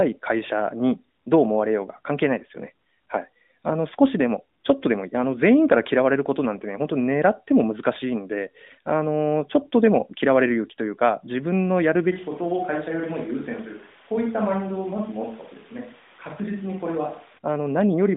い会社にどう思われようが関係ないですよね。はい。あの、少しでも、ちょっとでもいい。あの、全員から嫌われることなんてね、本当に狙っても難しいんで、あの、ちょっとでも嫌われる勇気というか、自分のやるべきことを会社よりも優先する。こういったマインドをまず持つことですね。確実にこれはあの何より